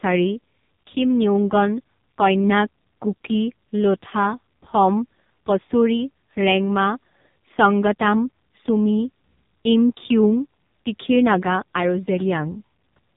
কছাৰী, খিমনিউংগন, কন্যাক, কুকি, লোঠা, ফ'ম, পচুৰী, ৰেংমা, সংগতাম, ছুমি, ইমখিউং, তিখিৰ নাগা আৰু জেলিয়াং।